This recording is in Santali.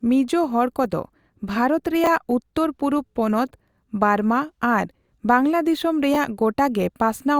ᱢᱤᱡᱳ ᱦᱚᱲ ᱠᱚᱫᱚ ᱵᱷᱟᱨᱚᱛ ᱨᱮᱭᱟᱜ ᱩᱛᱛᱟᱹᱨ ᱯᱩᱨᱩᱵᱽ ᱯᱚᱱᱚᱛ, ᱵᱟᱨᱢᱟ ᱟᱨ ᱵᱟᱝᱞᱟᱫᱤᱥᱚᱢ ᱨᱮᱭᱟᱜ ᱜᱚᱴᱟ ᱜᱮ ᱯᱟᱥᱱᱟᱣ